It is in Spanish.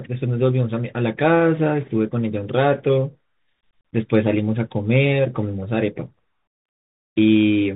después nos volvimos a, mi- a la casa, estuve con ella un rato. Después salimos a comer, comimos arepa. Y